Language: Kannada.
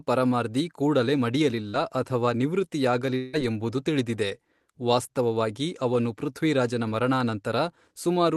ಪರಮಾರ್ದಿ ಕೂಡಲೇ ಮಡಿಯಲಿಲ್ಲ ಅಥವಾ ನಿವೃತ್ತಿಯಾಗಲಿಲ್ಲ ಎಂಬುದು ತಿಳಿದಿದೆ, ವಾಸ್ತವವಾಗಿ, ಅವನು ಪೃಥ್ವಿರಾಜನ ಮರಣಾನಂತರ ಸುಮಾರು